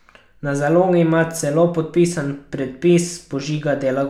Na zalogi ima celo podpisan predpis požiga dela